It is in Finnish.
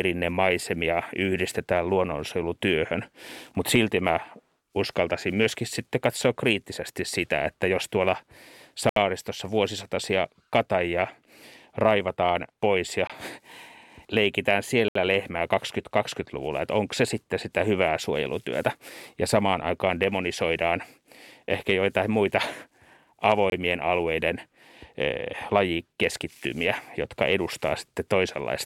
perinnemaisemia yhdistetään luonnonsuojelutyöhön. Mutta silti mä uskaltaisin myöskin sitten katsoa kriittisesti sitä, että jos tuolla saaristossa vuosisataisia katajia raivataan pois ja leikitään siellä lehmää 2020-luvulla, että onko se sitten sitä hyvää suojelutyötä. Ja samaan aikaan demonisoidaan ehkä joitain muita avoimien alueiden eh, lajikeskittymiä, jotka edustaa sitten toisenlaista